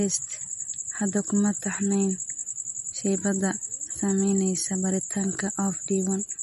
hadda kuma taxnayn shaybaadhada samaynaysa baaritaanka OFD1.